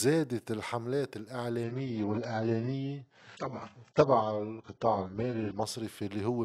زادت الحملات الإعلامية والإعلانية طبعا تبع القطاع المالي المصرفي اللي هو